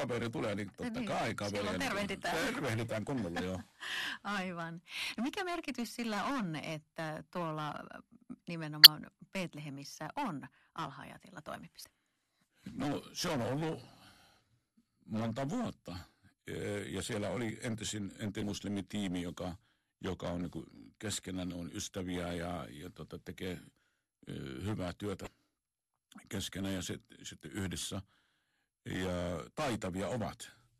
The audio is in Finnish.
kaveri tulee, niin totta niin, kai kaveri. tervehditään. Niin, tervehditään kunnolla, joo. Aivan. No mikä merkitys sillä on, että tuolla nimenomaan Betlehemissä on alhaajatilla toimipiste? No se on ollut monta vuotta. E, ja siellä oli entisin, entinen muslimitiimi, joka, joka on niin keskenään on ystäviä ja, ja tota, tekee e, hyvää työtä keskenään ja sitten sit yhdessä – ja taitavia ovat,